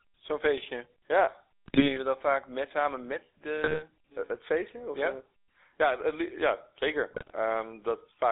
zo'n feestje. Ja. Doen jullie dat vaak met, samen met de. Eh, het, feestje? Of ja. ja, ja, zeker. Ehm, dat